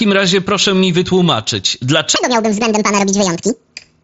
razie proszę mi wytłumaczyć, dlaczego miałbym względem pana robić wyjątki?"